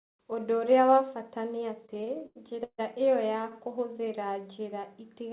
Ũndũ ũrĩa wa bata nĩ atĩ, njĩra ĩyo ya kũhũthĩra njĩra